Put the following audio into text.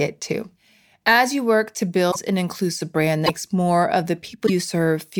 it too. As you work to build an inclusive brand makes more of the people you serve feel